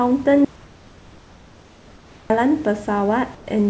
Accountant Jalan Pesawat and